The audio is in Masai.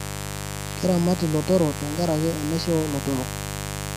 Keramati lotorok tenkaraki enaisho olotorok.